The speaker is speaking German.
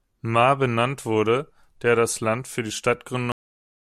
Marr" benannt wurde, der das Land für die Stadtgründung Verfügung